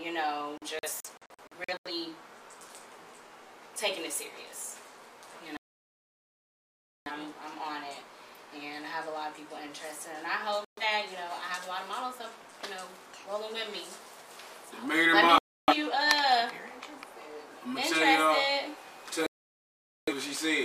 you know, just really taking it serious. You Mm-hmm. I'm I'm on it and I have a lot of people interested. And I hope that, you know, I have a lot of models up, you know, rolling with me. Made let me you, uh, interested. I'm gonna Tell what she said.